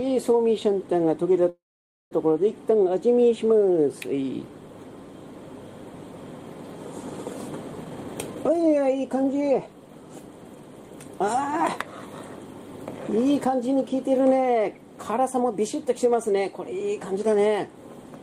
で、そうめんシャンタンが溶けたところで、一旦味見します。はい。はい、いい感じ。ああいい感じに効いてるね辛さもビシッときてますねこれいい感じだね